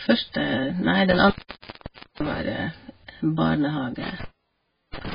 første nei var en barnehagepedagogjobb.